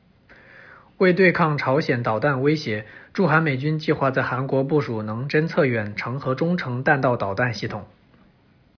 为对抗朝鲜导弹威胁，驻韩美军计划在韩国部署能侦测远程和中程弹道导弹系统。